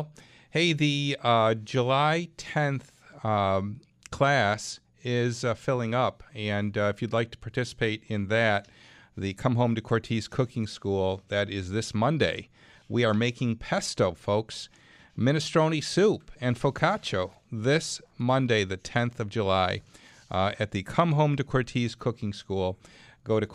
Hey, the uh, July 10th um, class is uh, filling up, and uh, if you'd like to participate in that, the Come Home to Cortese Cooking School, that is this Monday. We are making pesto, folks, minestrone soup, and focaccio this Monday, the 10th of July, uh, at the Come Home to Cortese Cooking School go to